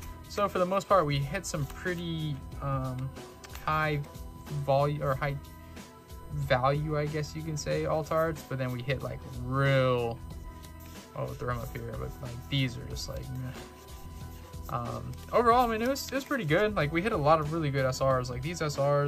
So for the most part, we hit some pretty um, high volume or high value, I guess you can say, alt arts, but then we hit like real, oh, throw them up here, but like these are just like, meh. Um, overall, I mean, it was, it was pretty good. Like we hit a lot of really good SRs, like these SRs,